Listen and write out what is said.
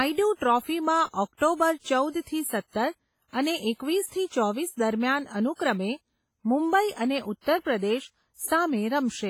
નાયડુ ટ્રોફીમાં ઓક્ટોબર ચૌદ થી સત્તર, અને એકવીસ થી ચોવીસ દરમિયાન અનુક્રમે, મુંબઇ અને ઉત્તર પ્રદેશ સામે રમશે.